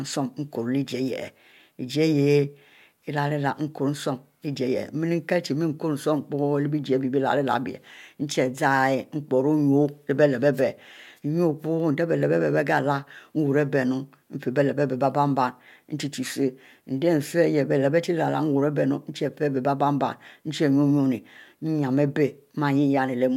nkori leh ijie leh-leh miele kie chie miele kie chie mie korri chie epiero o, nuuie leh bie lep nuie nuie nuuie mie kiele chie nuine nyin ari bie zan mie